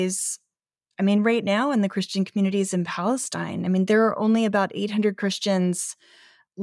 I mean, right now in the Christian communities in Palestine, I mean, there are only about 800 Christians